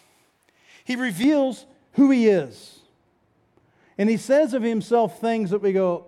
he reveals who he is. And he says of himself things that we go,